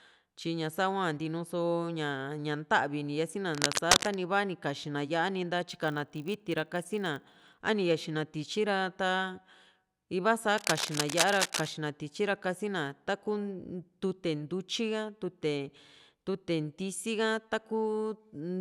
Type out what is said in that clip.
tyi ña sa hua ntinuso ña ña ntavi ni siasina ntasa ta´ni iva ni kaxi na yá´a ni nta tyika na tiviti ra kasi na a ni yaxi na tiyi ra ta ivaa sa kaxi na yá´a ra kaxina tityi ra kasina taku tute ntutyi ka tute tute ntisi ka taku